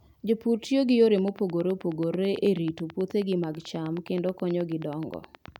Jopur tiyo gi yore mopogore opogore e rito puothegi mag cham kendo konyogi dongo.